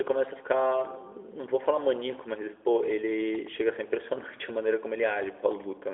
começa a ficar, não vou falar maníaco, mas pô, ele chega a ser impressionante a maneira como ele age pós-luta,